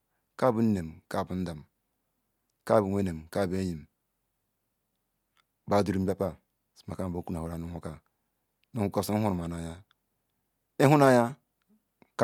ka bunnem ja bu ndam ka bu wen e ka bu eyim badurum bia kpa suma ka ma bia kuna whoranu nwonka because nhuruma nyen ihunayin,